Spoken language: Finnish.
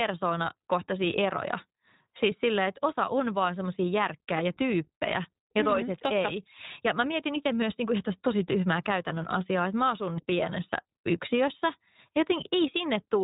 persoonakohtaisia eroja. Siis sillä, että osa on vaan semmoisia järkkää ja tyyppejä ja mm, toiset mm, ei. Ja mä mietin itse myös niin kuin, tosi tyhmää käytännön asiaa, että mä asun pienessä yksiössä. Joten ei sinne tuu